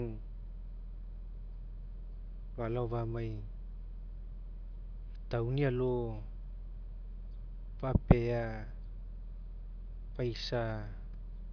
falao faniai towa'i alo fapea faisa